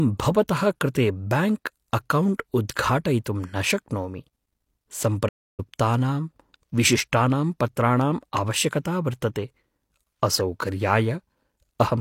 भवतः कृते bank account उद्घाटयितुं न शक्नोमि। सम्प्रति लुप्तानां विशिष्टानां पत्राणां आवश्यकता वर्तते। असौकर्याय अहं